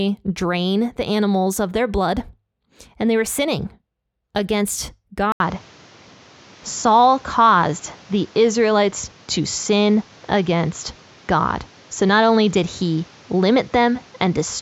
drain the animals of their blood, and they were sinning against God. Saul caused the Israelites to sin against God. So not only did he limit them and